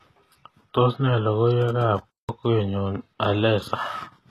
Tos ne logoywekab kokwenyu alesa